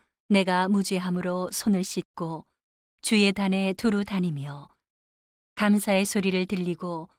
내가 무죄함으로 손을 씻고 주의 단에 두루 다니며 감사의 소리를 들리고